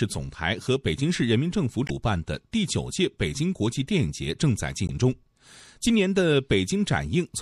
总台和北京市人民政府主办的第九届北京国际电影节正在进行中。今年的北京展映